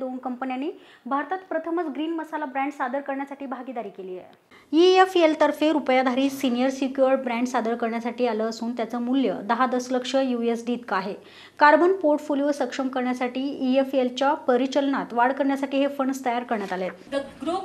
दोन कंपन्यांनी भारतात प्रथमच ग्रीन मसाला ब्रँड सादर करण्यासाठी भागीदारी केली आहे ई e एफ एलतर्फे रुपयाधारी सिनियर सिक्युअर्ड ब्रँड सादर करण्यासाठी आलं असून त्याचं मूल्य दहा दशलक्ष यू एस डी इतकं आहे कार्बन पोर्टफोलिओ सक्षम करण्यासाठी ई e एफ एलच्या परिचलनात वाढ करण्यासाठी हे फंड्स तयार करण्यात आले आहेत द ग्रुप